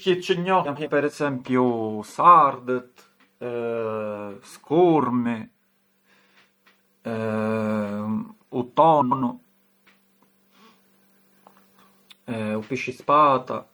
çë njoh jan sardhët, skurmi, u tonnu, pishispadha